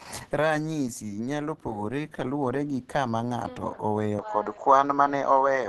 Ranyisigo nyalo pogore kaluwore gi kama ng'ato oweyo kod kwan ma ne oweyo.